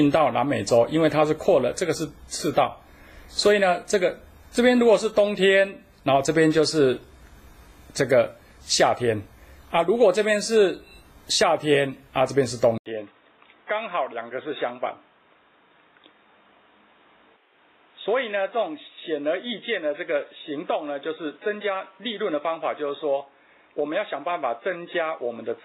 到南美洲，因为它是阔了，这个是赤道，所以呢，这个这边如果是冬天，然后这边就是这个夏天，啊，如果这边是夏天，啊，这边是冬天，刚好两个是相反。所以呢，这种显而易见的这个行动呢，就是增加利润的方法，就是说，我们要想办法增加我们的